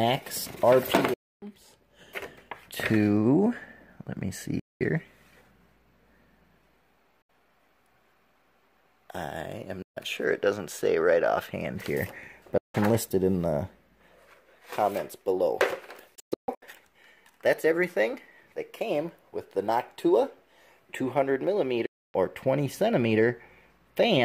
max RPMs to, let me see here. I am not sure. It doesn't say right offhand here, but can list it in the comments below. So, that's everything that came with the Noctua 200 millimeter or 20 centimeter fan